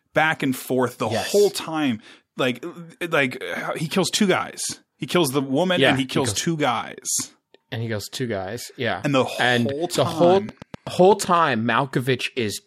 back and forth the yes. whole time. Like, uh, like uh, he kills two guys. He kills the woman yeah, and he kills, he two guys. And he kills two guys. Yeah. And the whole and time. The whole, whole time, Malkovich is